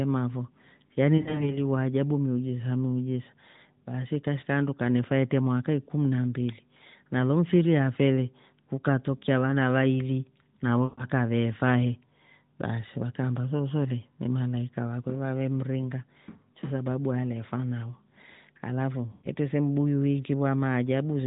fo yani naveli wa ajabu miujiza miujiza baasi ikashika handu kanefa etre mwaaka ikumna mbili nalo mfiri afe le kukatokya vana vaili navo vakave efa he baasi vakaamba sooso le nimalaika vakwe vavemringa cho sababu alefa navo alafu etre se mbuyu wiingi wa maajabu